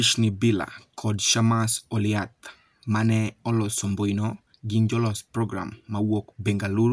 Krishn Birla kod Shammas Oliyath, ma ne olosombuino, gin jolos program mawuok Bengaluru,